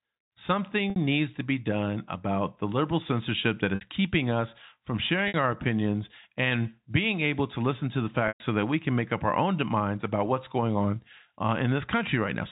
Something needs to be done about the liberal censorship that is keeping us from sharing our opinions and being able to listen to the facts so that we can make up our own minds about what's going on uh, in this country right now so